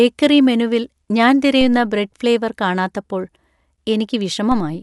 Bakery മെനുവിൽ ഞാൻ തിരയുന്ന ബ്രെഡ് ഫ്ലേവർ കാണാത്തപ്പോൾ എനിക്ക് വിഷമമായി .